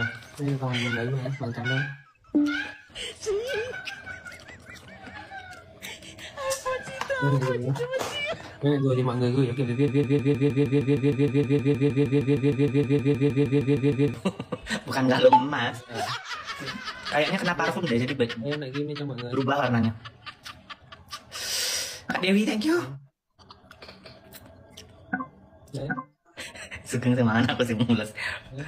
Đeo vàng mình lấy mà, vàng trắng đấy rồi thì mọi người gửi cho kiểm viên ewu bukan kalung emas kayaknya kenapa aku udah jadi baik berubah warnanya Kak Dewi thank you Sugeng sama anak aku sih mulas